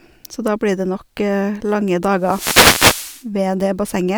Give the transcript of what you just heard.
Så da blir det nok lange dager ved det bassenget.